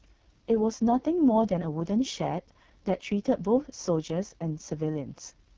IT was nothing more than A wooden shed that treated both soldiers and civilians